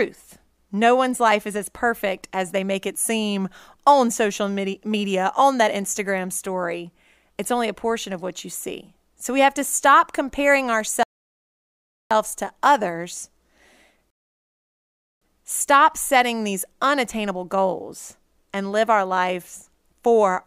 truth no one's life is as perfect as they make it seem on social media, on that Instagram story. It's only a portion of what you see. So we have to stop comparing ourselves to others, stop setting these unattainable goals, and live our lives for